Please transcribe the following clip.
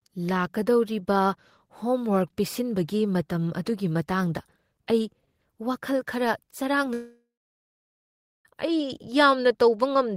ꯂꯥꯛꯀꯗꯧꯔꯤꯕ ꯍꯣꯝꯋꯔꯛ ꯄꯤꯁꯤꯟꯕꯒꯤ ꯃꯇꯝ ꯑꯗꯨꯒꯤ ꯃꯇꯥꯡꯗ ꯑꯩ ꯋꯥꯈꯜ ꯈꯔ ꯆꯔꯥꯡꯅꯕ ꯑꯩ ꯌꯥꯝꯅ ꯇꯧꯕ ꯉꯝꯗ꯭ꯔꯤ꯫